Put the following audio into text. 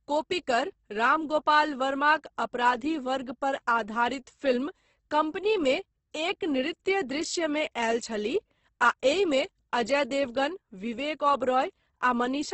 कोप्पिकर राम गोपाल वर्माक अपराधी वर्ग पर आधारित फिल्म कम्पनीमे एक नृत्य दृश्यमे आयल छलीह आ एहिमे अजय देवगन, विवेक ओबेरॉय आ मनीषा